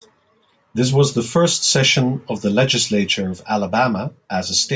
This was the first session of the Legislature of Alabama as a